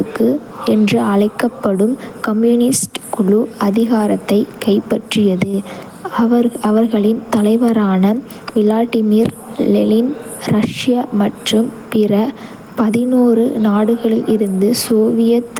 என்று அழைக்கப்படும் கம்யூனிஸ்ட் குழு அதிகாரத்தைக் கைப்பற்றியது. அவர்களின் தலைவரான விளாடிமிர் லெனின், ரஷ்யா மற்றும் பிற நாடுகளில் இருந்து சோவியத்